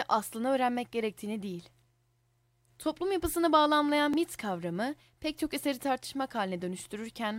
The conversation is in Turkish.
aslını öğrenmek gerektiğini değil. Toplum yapısını bağlamlayan mit kavramı pek çok eseri tartışmak haline dönüştürürken